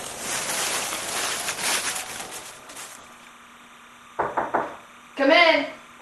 Come in!